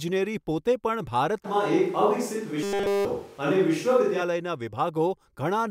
ઇજનેરી પોતે પણ ભારતમાં એક અવિકસિત વિષય હતો, અને વિશ્વવિદ્યાલયના વિભાગો ઘણા